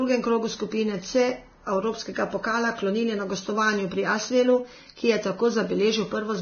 drugem krogu skupine C evropskega pokala klonili na gostovanju pri Asvelu, ki je tako zabeležil prvo